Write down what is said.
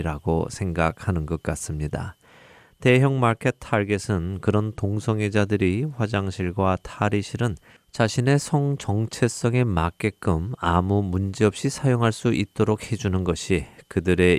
일이라고 생각하는 것 같습니다. 대형 마켓 타겟은 그런 동성애자들이 화장실과 탈의실은 자신의 성 정체성에 맞게끔 아무 문제 없이 사용할 수 있도록 해주는 것이 그들의